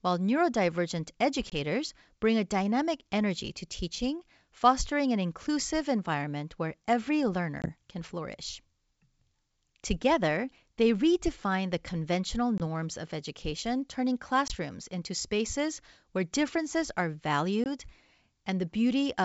while neurodivergent educators bring a dynamic energy to teaching, fostering an inclusive environment where every learner can flourish. Together, they redefine the conventional norms of education, turning classrooms into spaces where differences are valued and the beauty